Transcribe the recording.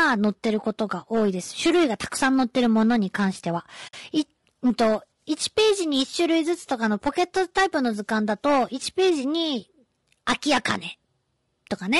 載ってることが多いです。種類がたくさん載ってるものに関しては。い、えっと、1ページに1種類ずつとかのポケットタイプの図鑑だと1ページに「秋やかね」とかね